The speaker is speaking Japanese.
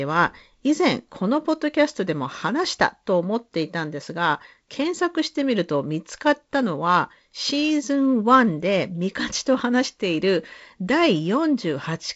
は、以前このポッドキャストでも話したと思っていたんですが、検索してみると見つかったのはシーズン1でミカチと話している第48